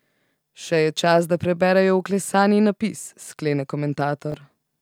Še je čas, da preberejo vklesani napis, sklene komentator.